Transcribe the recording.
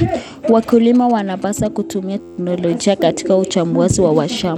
Wakulima wanapaswa kutumia teknolojia katika uchambuzi wa mashamba.